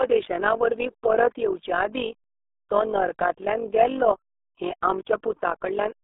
समुपदेशनावरवीं परत येवचेआदीं तो नर्कांतल्यान गेल्लो हें आमच्या पुताकडल्यान